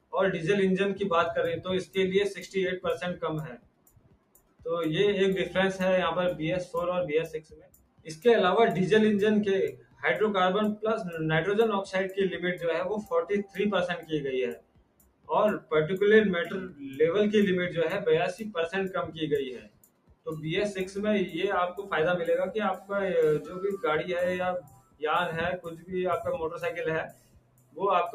और diesel engine की बात करें तो इसके लिए सिक्सटी एट परसेंट कम है तो ये एक डिफरेंस है यहाँ पर बी एस फोर और बी एस सिक्स में इसके अलावा डीजल इंजन के हाइड्रोकार्बन प्लस नाइट्रोजन ऑक्साइड की लिमिट जो है वो 43 परसेंट की गई है और पर्टिकुलर मैटर लेवल की लिमिट जो है बयासी परसेंट कम की गई है तो बी एस सिक्स में ये आपको फ़ायदा मिलेगा कि आपका जो भी गाड़ी है या यान है कुछ भी आपका मोटरसाइकिल है वो आपका